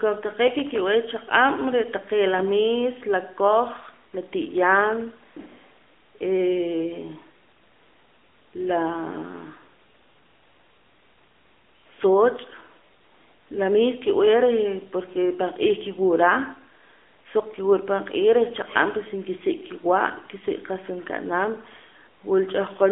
chikop taqee' ke ki'b'ee chaq'ab' re' taqee' la miis la koj la ti'yaan laa sootz' la miis ki'b'ee reh porque pan q'iij ki'wura suq ki'wura panq'iij reh chaq'ab' pues nkisik' kiwa' nkisik' qa'sa nka'nam wila chahqon